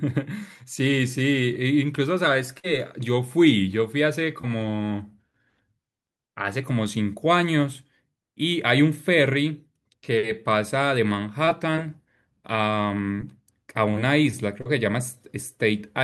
Sí, sí. e- Incluso, ¿sabes que Yo fui, yo fui hace como, hace como cinco años y hay un ferry que pasa de Manhattan a, mm, a una isla, creo que se llama S- State